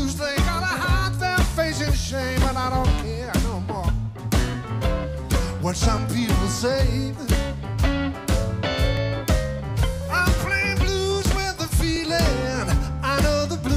they gotta hide their face in shame, but I don't care no more. What some people say.